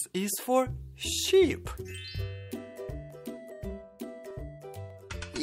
is for sheep.